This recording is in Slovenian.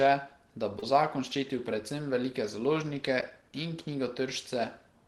še, da bo zakon ščitil predvsem velike založnike in knjigotržce,